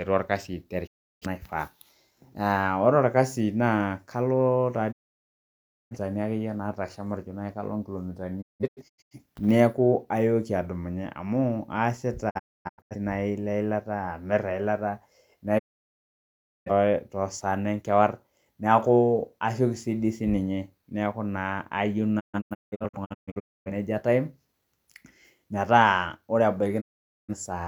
olkasi terishata naifaa Naa ore olkasi naa kalo taadii inkilomitani akeyie naatasha metejo nai alo inkilomitani imiet neeku ayooki adumunye amu aasita olkasi nai leilata amir eilata naitabiki toosaan enkewarie neeku asiokisioki sii dii siininye neeku naa ore oltung'ani oyiolo aimaneja time neeku naa metaa ore ebaiki saa